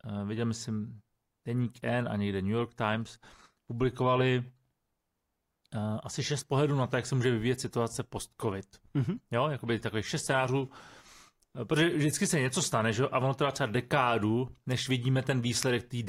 eh, viděl, myslím, deník N a někde New York Times publikovali uh, asi šest pohledů na to, jak se může vyvíjet situace post-covid. Mm-hmm. Jo, jakoby takových šest scénářů, eh, protože vždycky se něco stane, že? a ono trvá třeba dekádu, než vidíme ten výsledek té